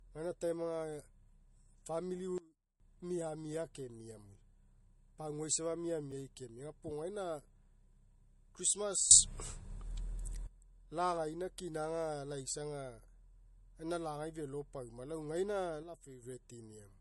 gaina time aga famili miamia kemia moisa. Paguai safa miamiai kemia. Gapuo gaina aga christmas lagaina kina aga laisa aga gaina lagai felo pauma, lau gaina la'favourite'nia moisa.